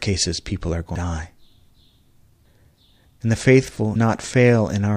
cases, people are going die. And the faithful not fail in our